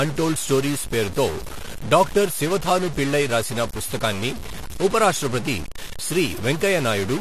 untold stories, పేరుతో doctor Sivathanu Pillai రాసిన పుస్తకాన్ని ఉపరాష్ట్రపతి శ్రీ వెంకయ్యనాయుడు